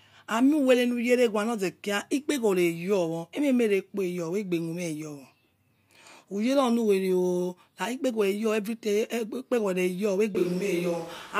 Uwele luyele ghua lokira ekpeghoro eyowo eureene rekpo aiyowo aigbe khueme yowo uyere olu wele aimie khu